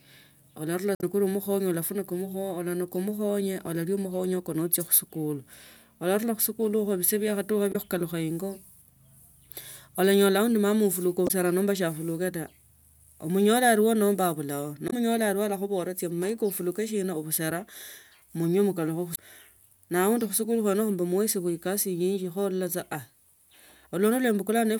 alarula kuli mkhonye ulanoka mkhenyo alalia mkhonye ikwo nochia khusikuli ularula khusikuli ikho biree biakhatucha khubalukha ingo olanyolq aundi mama afuniake buera nomba shiafunike taa amunyale alio nomba saa atio ta nomunyola alio alakhubola chi khumaka, ufunike ubusele mnywe mkalukhe naundi khandi khusikuli khaikasile ino bakhubola saa olwono. Lembukula